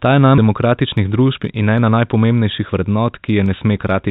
Ta je namreč demokratičnih družb in ena najpomembnejših vrednot, ki je ne sme kratiti